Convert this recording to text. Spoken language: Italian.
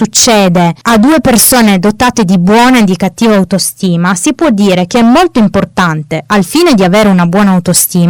succede a due persone dotate di buona e di cattiva autostima, si può dire che è molto importante, al fine di avere una buona autostima,